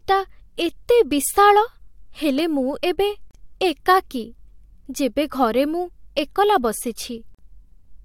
ଏତେ ବିଶାଳ, ହେଲେ ମୁଁ ଏବେ ଏକାକୀ, ଯେବେ ଘରେ ମୁଁ ଏକଲା ବସିଛି।